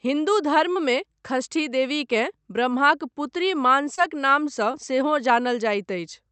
हिन्दू धर्ममे षष्ठी देवीकेँ ब्रह्माक पुत्री मानसक नामसँ सेहो जानल जाइत अछि।